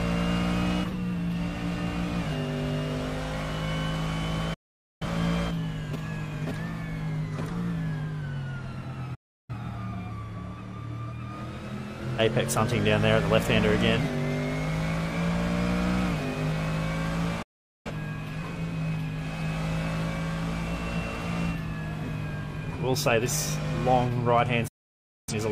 Apex hunting down there at the left-hander again. I will say this long right-hand is a